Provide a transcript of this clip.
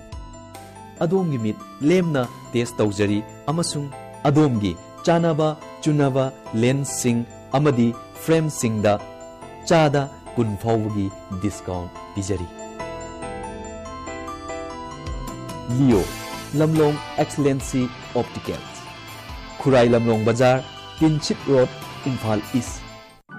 ꯈꯨꯗꯣꯡꯆꯥꯕ ꯑꯁꯤ ꯄꯤꯖꯔꯤ टेस्ट तौजरी ꯂꯦꯝꯅ ꯇꯦꯁ ꯇꯧꯖꯔꯤ ꯑꯃꯁꯨꯡ ꯑꯗꯣꯝꯒꯤ ꯆꯥꯅꯕ ꯆꯨꯅꯕ ꯂꯦꯟꯁꯁꯤꯡ ꯑꯃꯗꯤ ꯐ꯭ꯔꯦꯝꯁꯤꯡꯗ ꯆꯥꯗ ꯀꯨꯟ लियो लमलोंग एक्सलेंसी ऑप्टिकल्स खुराई लमलोंग बाजार किनचिप रोड इम्फाल ईस्ट